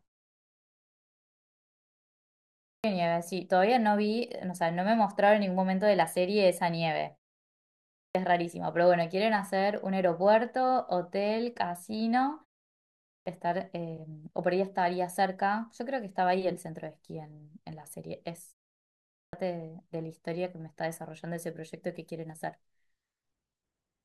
qué nieve? Sí, todavía no vi, o sea, no me mostraron en ningún momento de la serie esa nieve, es rarísimo. Pero bueno, quieren hacer un aeropuerto, hotel, casino estar, eh, o por ahí estaría cerca, yo creo que estaba ahí el centro de esquí en, en la serie, es, parte de, de la historia que me está desarrollando ese proyecto que quieren hacer.